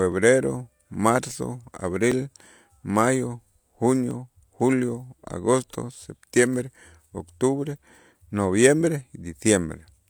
febrero, marzo, abril, mayo, junio, julio, agosto, septiembre, octubre, noviembre y diciembre.